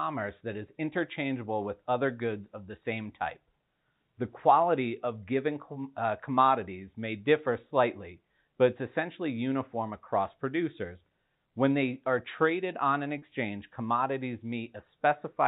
commerce that is interchangeable with other goods of the same type. The quality of given com uh, commodities may differ slightly, but it's essentially uniform across producers. When they are traded on an exchange, commodities meet a specified